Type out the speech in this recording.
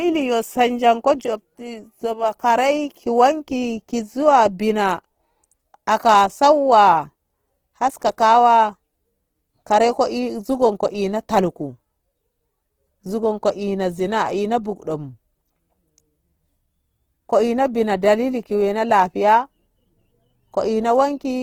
dalili yo sanjanko jobti jiba karai ki wanke zuwa bina a ka sauwa kaska kawa kare ko'e nzugonko ina zini ina bukɗon bu, ki ina bina ki dalili ki wane lahiya, ko ina waki